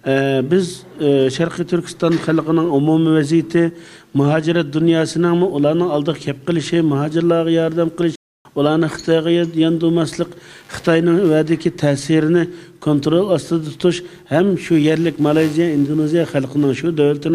e, biz sharqiy e, turkiston xalqining umumiy vaziyati muhojirat dunyosinimi ularni oldiga kelib qilishi muhojirlarga yordam qilish ularni xitoyga yondirmaslik xitoyni vadagi ta'sirini kontrol astı tutish hem şu yerlik Malezya, malayziya indoneziya xalqining shu davlatini